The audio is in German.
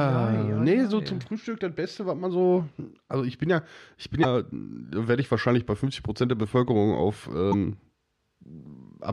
Ah, ja, ja nee, ja, so zum Frühstück das Beste, was man so. Also ich bin ja, ich bin ja, werde ich wahrscheinlich bei 50 der Bevölkerung auf ähm,